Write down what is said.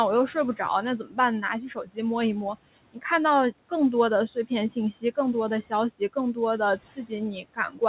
我又睡不着，那怎么办？拿起手机摸一摸，你看到更多的碎片信息，更多的消息，更多的刺激你感